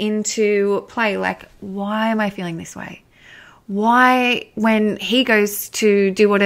into play. Like, why am I feeling this way? Why, when he goes to do